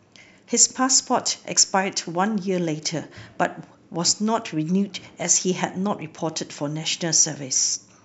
his passport expired one year later but were was not renewed as he had not reported for National Service